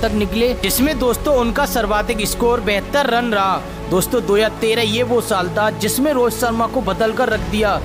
निकले जिसमें दोस्तों उनका सर्वाधिक स्कोर बेहतर रन रहा दोस्तों तेरह ये वो साल था जिसमें रोहित शर्मा को बदल कर रख दिया